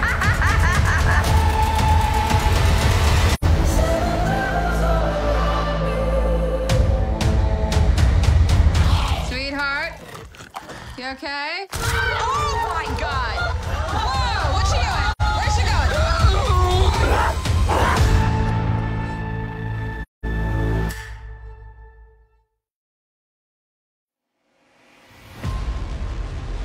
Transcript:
Sweetheart, you okay? Oh,